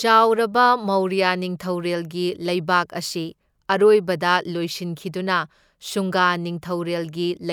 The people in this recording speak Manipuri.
ꯆꯥꯎꯔꯕ ꯃꯧꯔꯌ ꯅꯤꯡꯊꯧꯔꯦꯜꯒꯤ ꯂꯩꯕꯥꯛ ꯑꯁꯤ ꯑꯔꯣꯏꯕꯗ ꯂꯣꯏꯁꯤꯟꯈꯤꯗꯨꯅ ꯁꯨꯡꯒꯥ ꯅꯤꯡꯊꯧꯔꯦꯜꯒꯤ